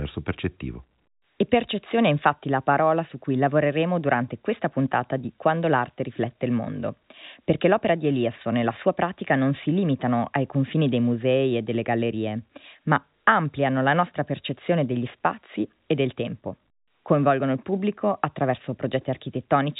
percettivo. E percezione è infatti la parola su cui lavoreremo durante questa puntata di Quando l'arte riflette il mondo, perché l'opera di Eliasson e la sua pratica non si limitano ai confini dei musei e delle gallerie, ma ampliano la nostra percezione degli spazi e del tempo coinvolgono il pubblico attraverso progetti architettonici